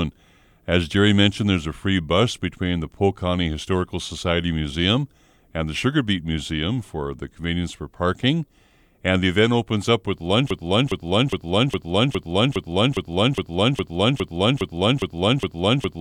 As Jerry mentioned, there's a free bus between the Polk County Historical Society Museum and the Sugar Beet Museum for the convenience for parking. And the event opens up with lunch